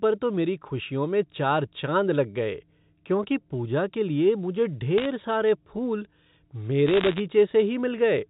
पर तो मेरी खुशियों में चार चाँद लग गए क्योंकि पूजा के लिए मुझे ढेर सारे फूल मेरे बगीचे से ही मिल गए।